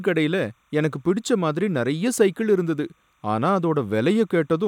கடையில எனக்கு பிடிச்ச மாதிரி நறைய சைக்கிள் இருந்தது, ஆனா அதோட வெலைய கேட்டதும்